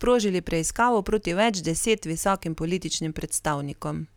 sprožili preiskavo proti več deset visokim političnim predstavnikom.